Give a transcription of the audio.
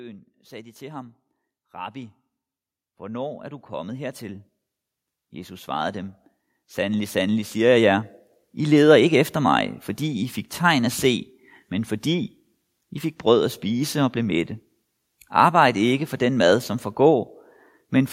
søen, sagde de til ham, Rabbi, hvornår er du kommet hertil? Jesus svarede dem, Sandelig, sandelig, siger jeg jer, ja. I leder ikke efter mig, fordi I fik tegn at se, men fordi I fik brød at spise og blev mætte. Arbejd ikke for den mad, som forgår, men for